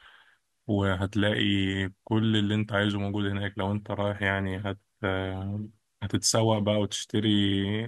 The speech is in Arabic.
وهتلاقي كل اللي انت عايزه موجود هناك لو انت رايح يعني هت آه هتتسوق بقى وتشتري